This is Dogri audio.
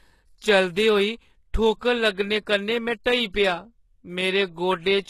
चलदे होई ठोकर लग्गने कन्नै में ढेई पेई। मेरे गोडे